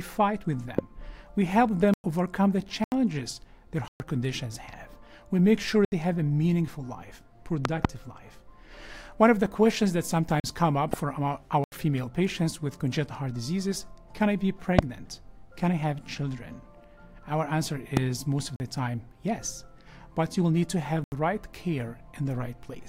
fight with them. We help them overcome the challenges their heart conditions have. We make sure they have a meaningful life, productive life. One of the questions that sometimes come up for our female patients with congenital heart diseases, can I be pregnant? Can I have children? Our answer is most of the time yes, but you will need to have right care in the right place.